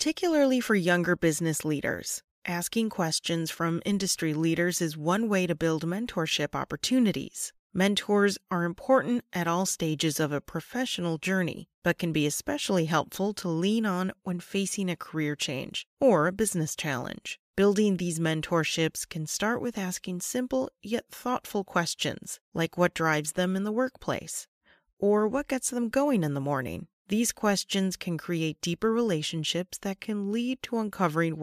particularly for younger business leaders. Asking questions from industry leaders is one way to build mentorship opportunities. Mentors are important at all stages of a professional journey, but can be especially helpful to lean on when facing a career change or a business challenge. Building these mentorships can start with asking simple yet thoughtful questions, like what drives them in the workplace, or what gets them going in the morning, these questions can create deeper relationships that can lead to uncovering